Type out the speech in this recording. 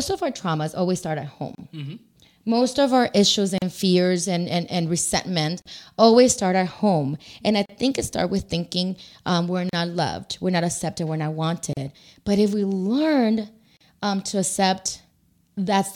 of our traumas always start at home. Mm-hmm most of our issues and fears and, and, and resentment always start at home and i think it starts with thinking um, we're not loved we're not accepted we're not wanted but if we learned um, to accept that's